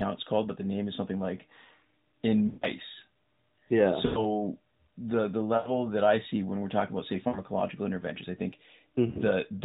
account's called, but the name is something like in mice. Yeah. So the the level that I see when we're talking about say pharmacological interventions, I think mm-hmm. the that